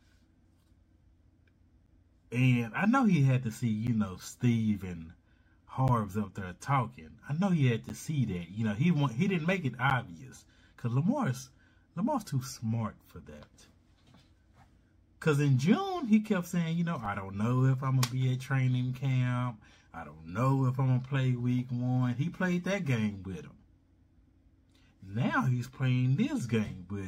And I know he had to see, you know, Steve and Harbs up there talking. I know he had to see that. You know, he want, he didn't make it obvious because Lamar's Lamar's too smart for that. Because in June, he kept saying, you know, I don't know if I'm going to be at training camp. I don't know if I'm going to play week one. He played that game with him. Now he's playing this game with